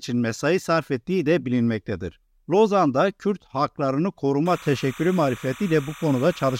için mesai sarf ettiği de bilinmektedir. Lozan'da Kürt haklarını koruma teşekkülü marifetiyle bu konuda